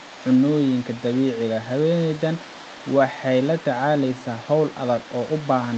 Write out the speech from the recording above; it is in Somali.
cunnooyinka dabiiciga ah. Haweeneydan waxay la tacaaleysaa hawl adag oo u baahan